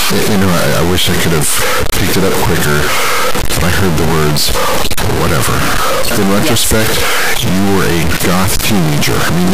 You know, I, I wish I could have picked it up quicker, but I heard the words, whatever. In retrospect, yes. you were a goth teenager. I mean,